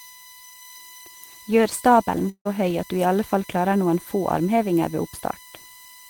Gjør stabelen høy at du i alle fall klarer noen få armhevinger ved oppstart.